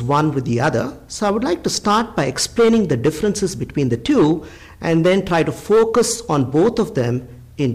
one with the other, so I would like to start by explaining the differences between the two and then try to focus on both of them